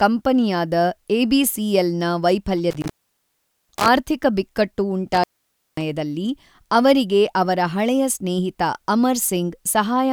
ಕಂಪನಿಯಾದ ಎಬಿಸಿಎಲ್‌ನ ವೈಫಲ್ಯದಿಂದಾಗಿ ಆರ್ಥಿಕ ಬಿಕ್ಕಟ್ಟು ಉಂಟಾಗಿದ್ದ ಸಮಯದಲ್ಲಿ ಅವರಿಗೆ ಅವರ ಹಳೆಯ ಸ್ನೇಹಿತ ಅಮರ್‌ ಸಿಂಗ್ ಸಹಾಯ